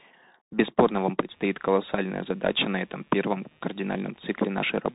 Бесспорно, вам предстоит колоссальная задача на этом первом, кардинальном цикле нашей